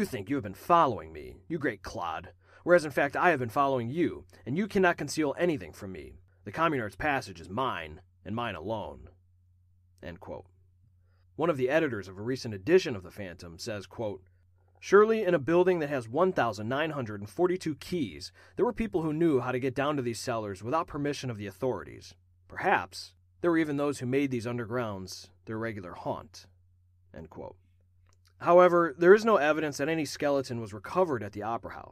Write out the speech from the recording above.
think you have been following me, you great clod, whereas in fact I have been following you, and you cannot conceal anything from me. The Communard's passage is mine, and mine alone. One of the editors of a recent edition of The Phantom says, quote, Surely, in a building that has 1,942 keys, there were people who knew how to get down to these cellars without permission of the authorities. Perhaps there were even those who made these undergrounds their regular haunt. However, there is no evidence that any skeleton was recovered at the Opera